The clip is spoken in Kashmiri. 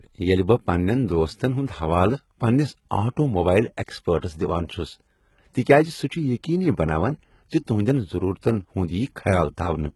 ییلہ بہٕ پننین دوستن ہُندحوالہٕ پننس آٹوموبائل ایکسپرٹس دِوان چُھس تکیاز سُہ چھ یقینی بناوان ز تہنٛدین ضرورتن ہنٛد یی خیال تھاونہٕ ۔